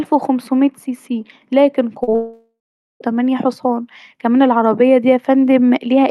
الف وخمسه سي سي لاكن سرته وتمانيه حصان كمان العربيه دي يا فندم ليها